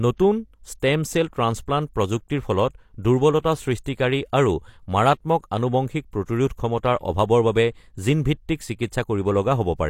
নতুন stem cell transplant প্ৰযুক্তিৰ ফলত দুৰ্বলতা সৃষ্টিকাৰী আৰু মাৰাত্মক আনুবংশিক প্ৰতিৰোধ ক্ষমতাৰ অভাৱৰ বাবে জিন ভিত্তিক চিকিৎসা কৰিব লগা হব